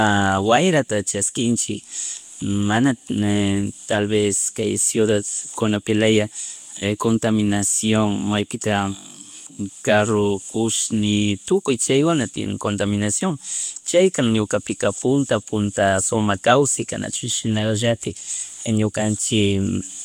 chya wayrata chashkunchik mana tal vez kay ciudad kunapilaya contaminaciòn maypika carro kushni tukuy chaykuna tiyakunata tiyan contaminacion chay ñukapika punta punta sumak kawsay kana nachuchig shinallatik ñukanchik